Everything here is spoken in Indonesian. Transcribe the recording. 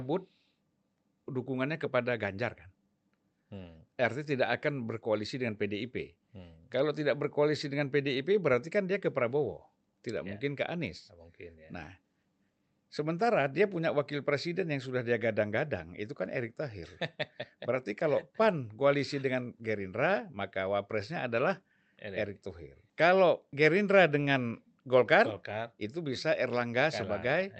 dukungannya kepada Ganjar kan. Hmm. Artinya tidak akan berkoalisi dengan PDIP. Hmm. Kalau tidak berkoalisi dengan PDIP berarti kan dia ke Prabowo, tidak ya. mungkin ke Anies. Tidak mungkin, ya. Nah, sementara dia punya wakil presiden yang sudah dia gadang-gadang itu kan Erick Thohir. berarti kalau PAN koalisi dengan Gerindra maka wapresnya adalah Erick Thohir. Kalau Gerindra dengan Golkar, Golkar. itu bisa Erlangga sebagai